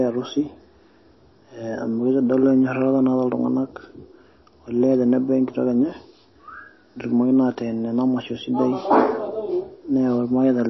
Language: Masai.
e arusi. Amu keitodolu naata iltung'anak olee tenebo we nkitok enye etumoki naa ateen ena masho sidai neyau ilmareita